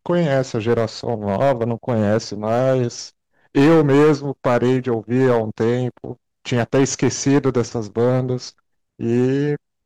conhece, a geração nova não conhece mais. Eu mesmo parei de ouvir há um tempo, tinha até esquecido dessas bandas. E